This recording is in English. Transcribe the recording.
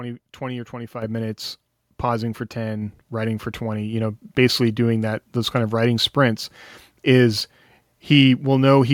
20, 20 or 25 minutes, pausing for 10, writing for 20, you know, basically doing that, those kind of writing sprints is he will know he